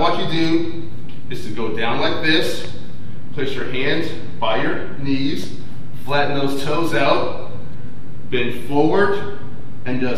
want you to do is to go down like this, place your hands by your knees, flatten those toes out, bend forward, and just